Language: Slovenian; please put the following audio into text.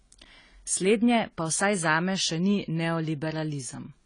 Slednje pa vsaj zame še ni neoliberalizem.